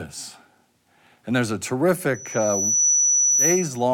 this? And there's a terrific uh, days